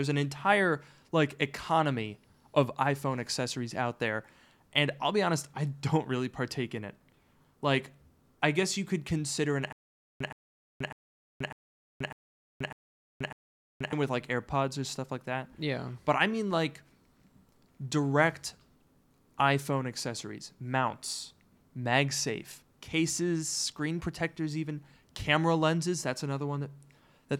there's an entire like economy of iPhone accessories out there. And I'll be honest, I don't really partake in it. Like, I guess you could consider an with like AirPods or stuff like that. Yeah. But I mean like direct iPhone accessories, mounts, MagSafe, cases, screen protectors, even camera lenses. That's another one that that